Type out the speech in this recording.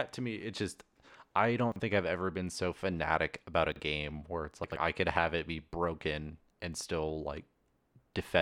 to me it just I don't think I've ever been so fanatic about a game where it's like I could have it be broken and still like defend